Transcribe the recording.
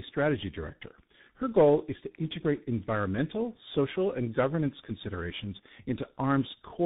Strategy Director. Her goal is to integrate environmental, social, and governance considerations into ARM's core